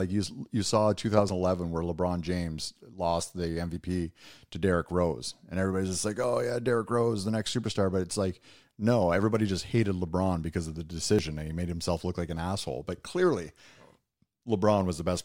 Like you, you saw 2011 where LeBron James lost the MVP to Derrick Rose, and everybody's just like, "Oh yeah, Derrick Rose, the next superstar." But it's like, no, everybody just hated LeBron because of the decision, and he made himself look like an asshole. But clearly, LeBron was the best